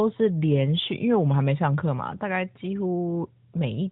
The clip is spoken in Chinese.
是连续，因为我们还没上课嘛，大概几乎每一